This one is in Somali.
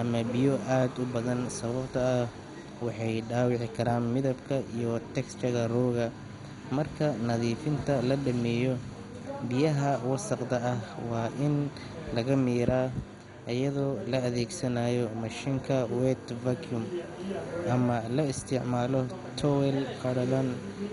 ama biyo aad u badan, sababtoo ah waxay dhaawici karaan midabka iyo texture-ka roogga. Marka nadiifinta la dhameeyo, biyaha wasakhda ah waa in laga miiraa iyadoo la adeegsanayo mashiinka wet vacuum ama la isticmaalo tuwaal qalalan